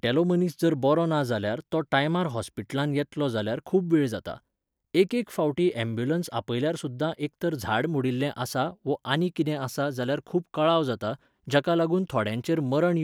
मनीस जर बरो ना जाल्यार तो टायमार हॉस्पिटलांत येतलो जाल्यार खूब वेळ जाता. एक एक फावटी ऍबुलन्स आपयल्यार सुद्दां एक तर झाड मोडिल्लें आसा वो आनी कितें आसा जाल्यार खूब कळाव जाता, जाका लागून थोड्यांचेर मरण